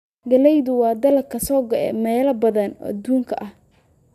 Galleydu waa dalag ka soo go'ay meelo badan oo adduunka ah.